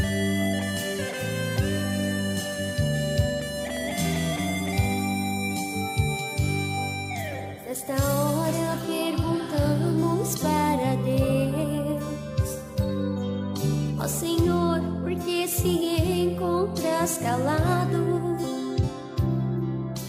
Agora perguntamos para Deus: Ó oh, Senhor, por que se encontras calado?